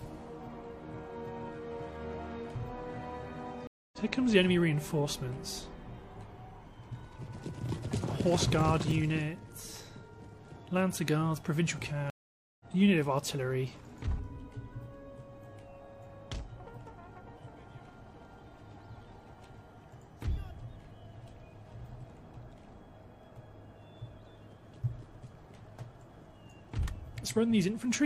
Here comes the enemy reinforcements. Horse guard unit, Lancer guards, provincial cav, unit of artillery. Let's run these infantry